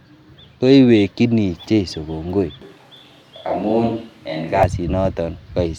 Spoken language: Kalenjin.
ko iwekini cheso kongoi en kasit noton nekesich